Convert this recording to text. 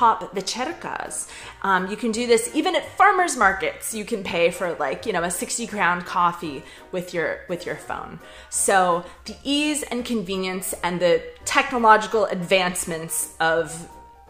pop večerkas. Um, you can do this even at farmers markets. You can pay for like you know a 60 crown coffee with your with your phone. So the ease and convenience and the technological advancements of